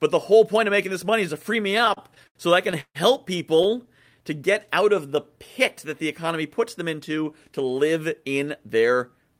But the whole point of making this money is to free me up so that I can help people to get out of the pit that the economy puts them into to live in their